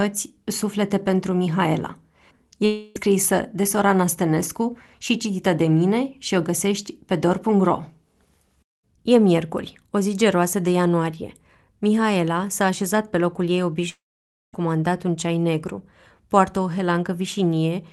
suflete pentru Mihaela. Este scrisă de Sorana Stănescu și citită de mine și o găsești pe dor.ro. E miercuri, o zi geroasă de ianuarie. Mihaela s-a așezat pe locul ei obișnuit comandat un ceai negru – Poartă o helancă vișinie